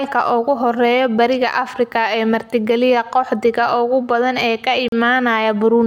dalka ugu horreeya bariga Afrika ee martigeliya qaxootiga ugu badan ee ka imaanaya Burundi.